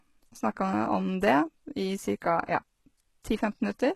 Og snakke om det i cirka, ja, ti femten minutter.